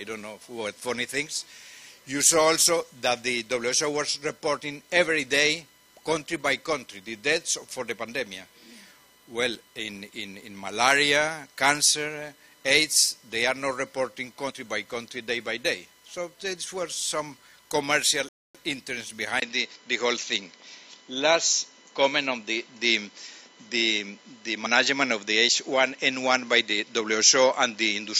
don't know what funny things. You saw also that the WHO was reporting every day country by country, the deaths for the pandemic. Well, in, in, in malaria, cancer, AIDS, they are not reporting country by country, day by day. So there were some commercial interests behind the, the whole thing. Last comment on the, the, the, the management of the H1N1 by the WHO and the